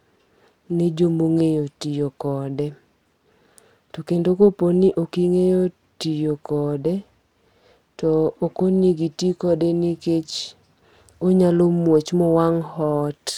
ne joma ongéyo tiyo kode. To kendo ka po ni ok ingéyo tiyo kode to ok onego iti kode nikech onyalo muoch mowang' ot.